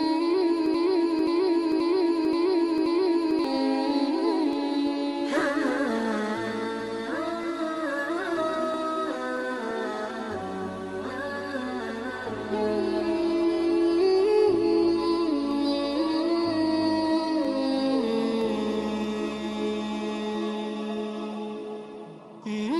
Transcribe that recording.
Mm-hmm.